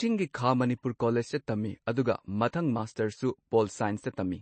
ꯀꯛꯆꯤꯡꯒꯤ ꯈꯥ ꯃꯅꯤꯄꯨꯔ ꯀꯣꯂꯦꯖꯇ ꯇꯝꯃꯤ ꯑꯗꯨꯒ ꯃꯊꯪ ꯃꯥꯁꯇꯔꯁꯨ ꯄꯣꯜ ꯁꯥꯏꯟꯁꯇ ꯇꯝꯃꯤ꯫